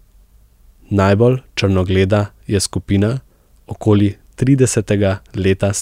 Najbolj črnogleda je skupina okoli tridesetega leta